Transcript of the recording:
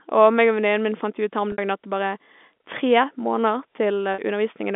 Og meg og venninnen min fant jo ut her om dagen at det bare er tre måneder til undervisningen